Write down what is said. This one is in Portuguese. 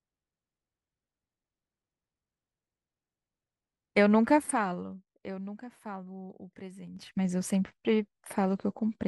Eu nunca falo, eu nunca falo o presente, mas eu sempre falo o que eu comprei.